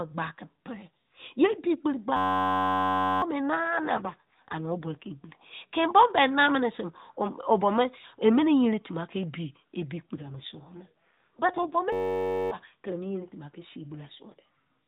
gba kẹmẹ prẹ yẹ ebi egberi gba mẹ nạu na ba a ne ọ bọ kẹ egberi kẹmẹ bo ba nau mẹ ne sẹ o bọ mẹ emẹnẹ yerin ti mi akẹ ebi. Ebi egberi amu suo mẹnẹ but ọ bọ me baba kẹrẹ mu yẹrin timi sei bulou suwọ dẹ